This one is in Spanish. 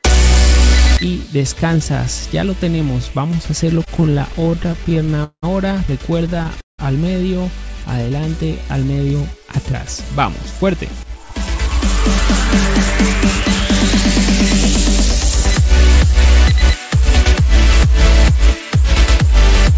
descansas, ya lo tenemos, vamos a hacerlo con la otra pierna ahora, recuerda al medio, adelante, al medio, atrás, vamos, fuerte.